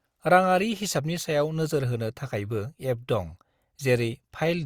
राङारि हिसाबनि सायाव नोजोर होनो थाखायबो एप दं, जेरै फाइल